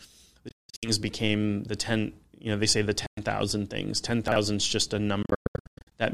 the two things became the 10 you know they say the 10,000 things 10,000 is just a number that